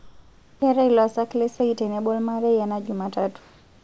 keetae losak le siai tenebo olmarei ena jumatatu